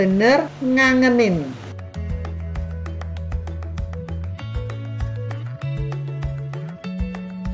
ngangenin.